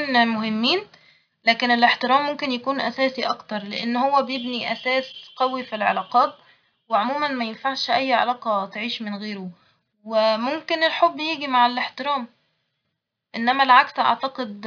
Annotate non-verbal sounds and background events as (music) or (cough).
(hesitation) مهمين لكن الاحترام ممكن يكون أساسي أكتر لإن هو بيبني أساس قوي في العلاقات وعموما مينفعش أي علاقة تعيش من غيره و ممكن الحب يجي مع الاحترام انما العكس أعتقد